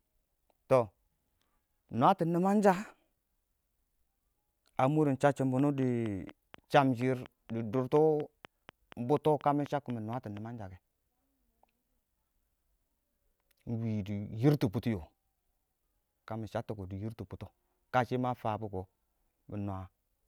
tɔ nwaatɔ nimangsha a mʊrrʊn shasshim wuni dɪ shamshɪr dɪ dʊtɔ bʊtɔ kə mɪ shabkɔ mɪ nwaatɔ nimangsha kɛ ingwi dɪ yiirtʊ bʊtɔ yo kamɪ shabtɔ dɪ yiirtʊ bʊtɔ kashɪ ma fabɔ kɔ minwaa